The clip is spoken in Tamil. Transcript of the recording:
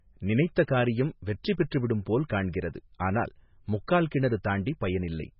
நினைத்த காரியம் வெற்றி பெற்றுவிடும்போல் காண்கிறது ஆனால் முக்கால் கிணறு தாண்டி பயனில்லை.